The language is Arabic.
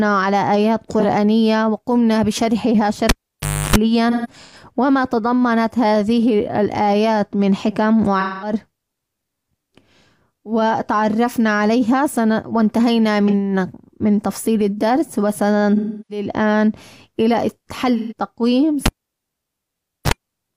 على آيات قرآنية وقمنا بشرحها شرحا تفصيليا وما تضمنت هذه الآيات من حكم وعبر وتعرفنا عليها سن... وانتهينا من من تفصيل الدرس وسننتقل الآن إلى حل التقويم